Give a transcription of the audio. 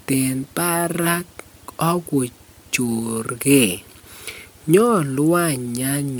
barak ak kochorke, nyolu any